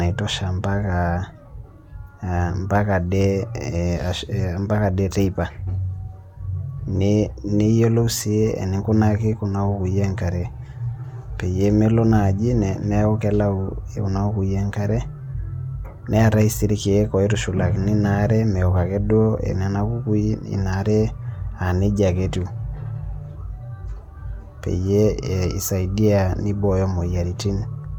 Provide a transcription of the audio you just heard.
naitosha mpaka ade teipa. Niyiolou si eninkunaki kuna kukui enkare. Peyie melo naji neku kelau kuna kukui enkare, neetae si irkeek oitushulakini naare meok akeduo nena kukui inaare anejia ake etiu, peyie isaidia nibooyo moyiaritin.